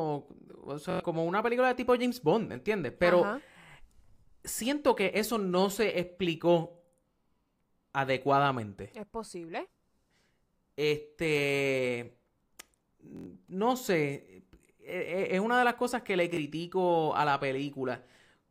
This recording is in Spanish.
O sea, como una película de tipo James Bond, ¿entiendes? Pero siento que eso no se explicó adecuadamente. Es posible. Este no sé, e, e, es una de las cosas que le critico a la película.